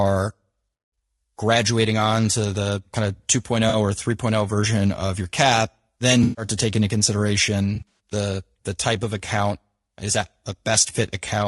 are graduating on to the kind of 2.0 or 3.0 version of your cab, then to take into consideration the the type of account is that a best fit account,